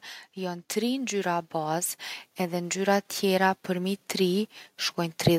Jon 3 ngjyra bazë edhe ngjyrat tjera përmi 3 shkojnë